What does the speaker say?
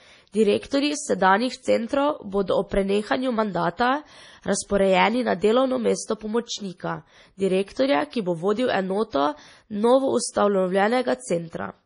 Direktorji sedanjih centrov bodo ob prenehanju mandata razporejeni na delovno mesto pomočnika direktorja, ki bo vodil enoto novoustanovljenega centra.